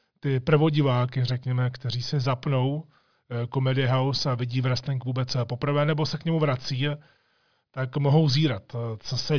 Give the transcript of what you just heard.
ty prvodiváky, řekněme, kteří se zapnou eh, Comedy House a vidí wrestling vůbec eh, poprvé nebo se k němu vrací, eh, tak mohou zírat, co se